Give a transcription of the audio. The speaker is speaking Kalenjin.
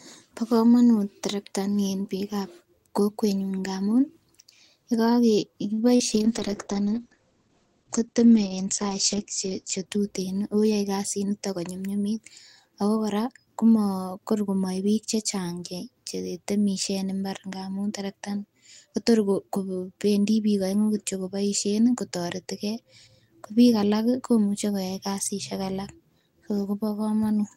Bo kamanut terektani en piikab kokwenyu ngamun, ye kiboisie terektani koteme en saisiek che tuten ako yoe kasinito konyumnyumit, ako kora koma kor komae piik chechang che temisie en imbar ngamun terektani kotor kobendi piik aengu kityo koboisien ii kotoretikei, ko piik ii alak komuchi koyai kasisiek alak so kobo kamanut